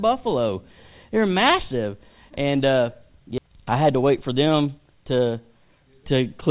buffalo. They're massive, and uh, yeah, I had to wait for them to to